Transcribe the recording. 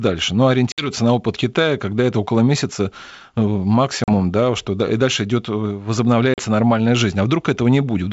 дальше. Но ориентируются на опыт Китая, когда это около месяца э, максимум, да, что и дальше идет, э, возобновляется нормальная жизнь. А вдруг этого не будет,